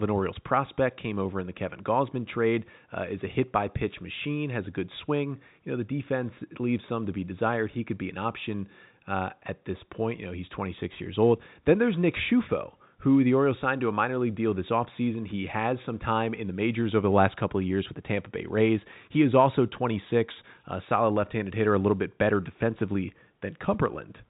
an Orioles prospect, came over in the Kevin Gausman trade, uh, is a hit by pitch machine, has a good swing. You know, the defense leaves some to be desired. He could be an option. Uh, at this point. You know, he's 26 years old. Then there's Nick Ciuffo, who the Orioles signed to a minor league deal this offseason. He has some time in the majors over the last couple of years with the Tampa Bay Rays. He is also 26, a solid left handed hitter, a little bit better defensively than Cumberland.